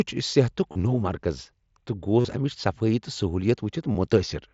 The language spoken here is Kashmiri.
وچھ صحتک نوٚو مرکز تہٕ گوس امچ صفٲیی تہٕ سہولیات وٕچھتھ متٲثر۔